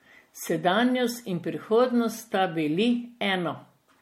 Sedanjost in prihodnost sta bili eno.